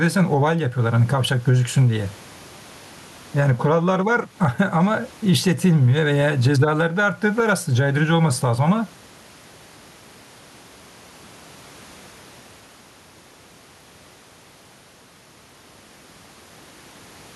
etsen oval yapıyorlar hani kavşak gözüksün diye. Yani kurallar var ama işletilmiyor veya cezaları da arttırdılar aslında caydırıcı olması lazım ama